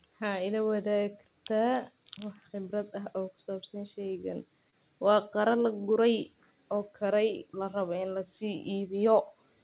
Ma ila waadigi kartaa waxa khibrad ah oo ku sabsan sheygan waa sheey aad muhiim u ah oo